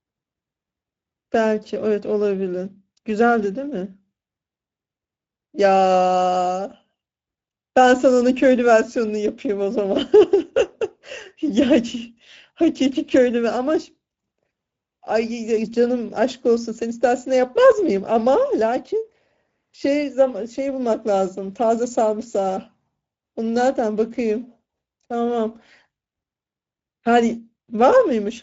Belki evet olabilir. Güzeldi değil mi? Ya Ben sana onun köylü versiyonunu yapayım o zaman. Ya ki- hakiki köylü ve ama ş- ay ya canım aşk olsun sen istersen de yapmaz mıyım? Ama lakin şey zaman şey bulmak lazım. Taze sarımsağı. Onu nereden bakayım? Tamam. Hadi var mıymış?